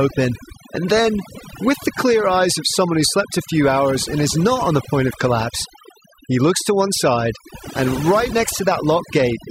open, and then, with the clear eyes of someone who slept a few hours and is not on the point of collapse, he looks to one side, and right next to that lock gate